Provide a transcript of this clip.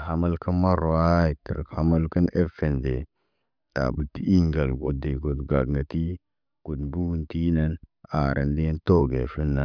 gaha mal kə marawaayit, tərə kə hamalkin er fende. Tabo ti i ŋgal got de got gaag nati, got mbuu ti neen. Aaren ndeen toobe fərən nen